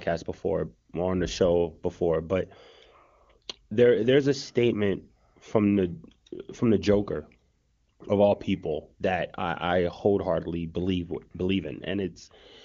podcast before or on the show before, but there, there's a statement from the, from the Joker of all people that I, I wholeheartedly believe, believe in. And it's